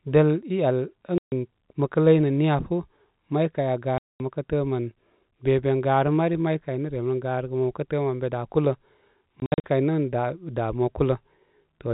dəl i yal ən mə ləy nə' niya fubar maykay aa garəm mə fəə mən be ben garə mani may kay nə rem ren garəgə, mə təə mən be da kulə ən da da mo kulə to